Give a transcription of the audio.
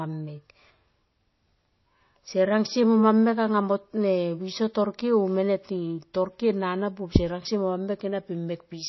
ma mek. Se rang sie monga ma mek anga viso tor ke oh mene ti tor ke anana buop se rang sie mova mek ena pe mek pisa